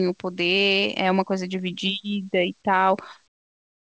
o poder, é uma coisa dividida e tal.